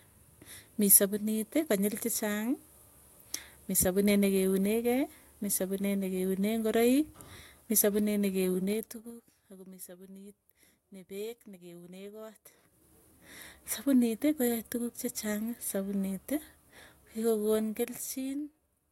mii sapuniti konyil chechang'ii mii sapunit nekeunekei mii sapunit nekeunee ngoroik, mii sapunit nekeunee tuguk ako mii sapunit ne peek nekeunee koot sapuniti, koyae tukuk chechang sapuniti, kikokon kelchin